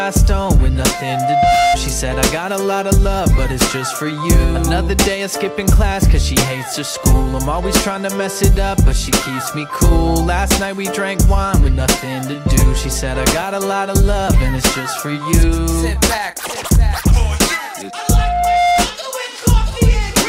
stoned with nothing to do. She said, I got a lot of love, but it's just for you. Another day of skipping class, cause she hates her school. I'm always trying to mess it up, but she keeps me cool. Last night we drank wine with nothing to do. She said, I got a lot of love, and it's just for you. Sit back, sit back. Oh, yeah. I like my sugar with coffee and